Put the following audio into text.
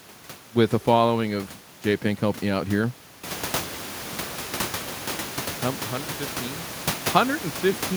with a following of J Pink help me out here? 115?